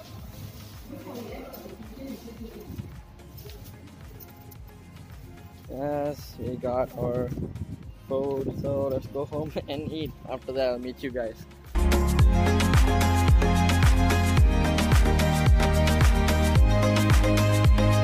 Yes, we got our food. So let's go home and eat. After that, I'll meet you guys.